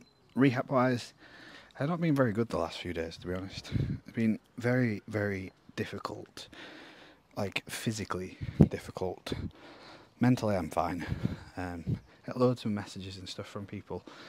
rehab wise, I've not been very good the last few days, to be honest. It's been very, very difficult. Like, physically difficult. Mentally, I'm fine. Um, loads of messages and stuff from people